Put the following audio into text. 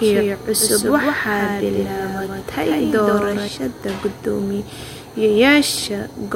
cusub, waxaa bilaabatay doorashada guddoomiyeyaasha